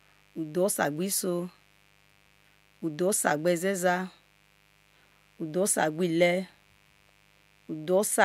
udhosa gbe iso udhosa gbe ezeza udhosa gbe ile udhosa